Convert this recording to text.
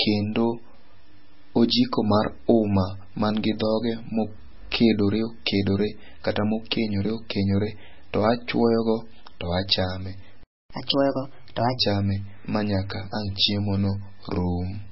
kendo ojiko mar uma man gi dhoge mokedore okedore kata mokenyore okenyore to achwoyo go to achame achwoyo go to achame manyaka ang chiemo no rum.